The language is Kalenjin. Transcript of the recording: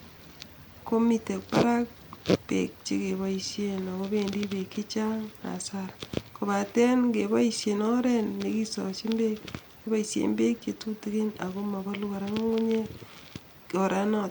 komiten barak bek chekeboishen akobendi bek chechang asara kobaten ngeboishe oret nekisochin bek koboishen chetutikin ako mobolu ng'ung'unyek orateton kora oranotok